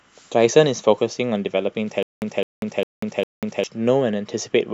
Dyson is focusing on developing intelligent which know and anticipate